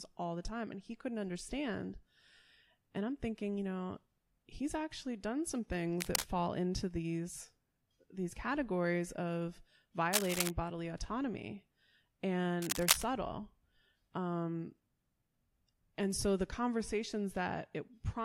all the time. And he couldn't understand. And I'm thinking, you know, he's actually done some things that fall into these these categories of violating bodily autonomy and they're subtle um, and so the conversations that it